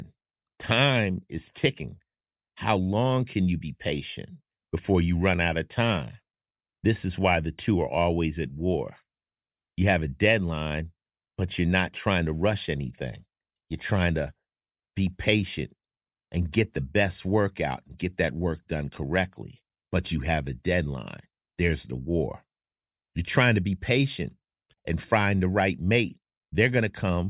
time is ticking. How long can you be patient before you run out of time? This is why the two are always at war. You have a deadline, but you're not trying to rush anything. You're trying to be patient and get the best work out and get that work done correctly, but you have a deadline there's the war. You're trying to be patient and find the right mate. They're going to come